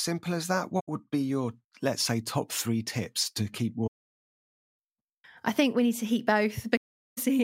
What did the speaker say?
simple as that? What would be your, let's say, top three tips to keep warm I think we need to heat both obviously,